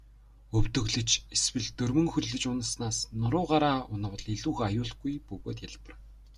Өвдөглөж эсвэл дөрвөн хөллөж унаснаас нуруугаараа унавал илүү аюулгүй бөгөөд хялбар.